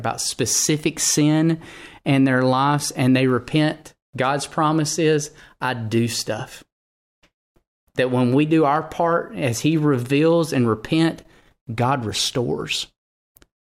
about specific sin in their lives and they repent, God's promise is, I do stuff. That when we do our part, as He reveals and repent, God restores,